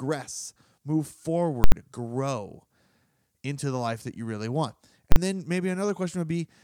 progress, move forward, grow into the life that you really want? And then maybe another question would be